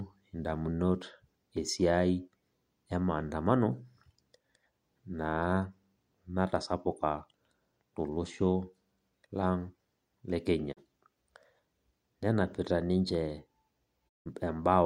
ndamunot esiai ee mandamano natasapuka tolosho lang le Kenya nenapita niche ebao naijio